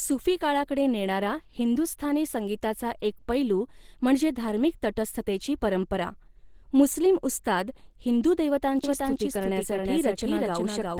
सुफी काळाकडे नेणारा हिंदुस्थानी संगीताचा एक पैलू म्हणजे धार्मिक तटस्थतेची परंपरा, मुस्लिम उस्ताद हिंदू देवतांची स्तुती करण्यासाठी रचना गाऊ शकतात